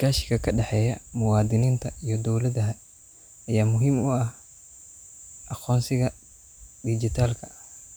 Iskaashiga ka dhexeeya muwaadiniinta iyo dawladaha ayaa muhiim u ah aqoonsiga dhijitaalka ah.